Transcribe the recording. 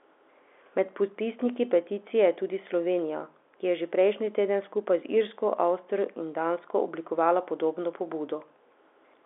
Med podpisniki peticije je tudi Slovenija, ki je že prejšnji teden skupaj z Irsko, Avstrijo in Dansko oblikovala podobno pobudo.